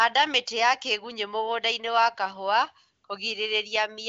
Handa mĩtĩ ya kĩgunyĩ mũgũndainĩ wa kahũa kũgirĩrĩria